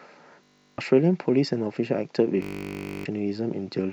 Australian police and official acted with professionalism in dealing